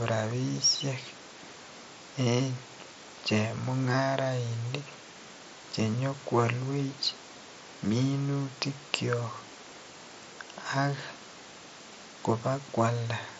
rabishek en chemungarainik chenyo kwalwech minutik chyok ak kobakwalda